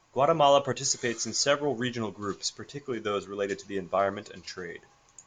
Guatemala participates in several regional groups, particularly those related to the environment and trade.